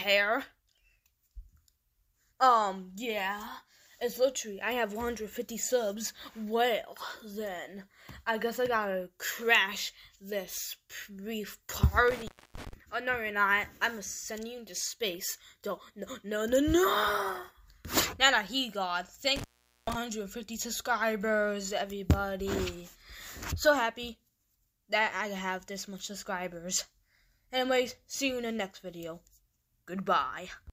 care? Um, yeah. It's literally, I have 150 subs. Well, then, I guess I gotta crash this brief party. Oh, no, you're not. I'm send you into space. Don't, no, no, no, no! that he got. Thanks 150 subscribers, everybody. So happy that I have this much subscribers. Anyways, see you in the next video. Goodbye.